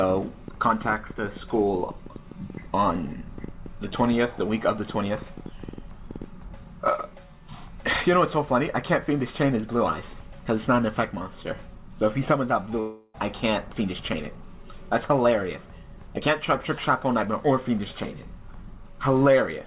So contact the school on the 20th, the week of the 20th. Uh, you know what's so funny? I can't fiendish chain as blue eyes, because it's not an effect monster. So if he summons out Blue I can't Fiendish Chain it. That's hilarious. I can't trap Trick Shot on Nightmare or Fiendish Chain it. Hilarious.